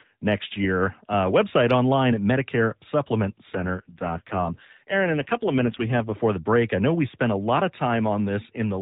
next year. Uh, website online at MedicareSupplementCenter.com. Aaron, in a couple of minutes we have before the break, I know we spent a lot of time on this in the